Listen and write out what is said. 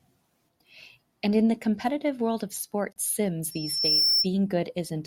And in the competitive world of sports sims these days, being good isn't